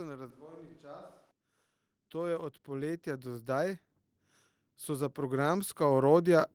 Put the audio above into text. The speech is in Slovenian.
razvojni čas, to je od poletja do zdaj, so za programska orodja